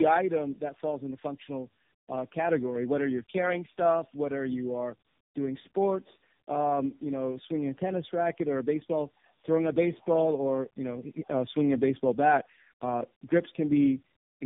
item that falls in the functional uh, category. Whether you're carrying stuff, whether you are doing sports, um, you know, swinging a tennis racket or a baseball, throwing a baseball or, you know, uh, swinging a baseball bat, uh, grips can be